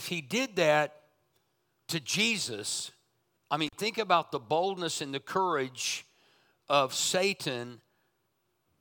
he did that to Jesus, I mean, think about the boldness and the courage of Satan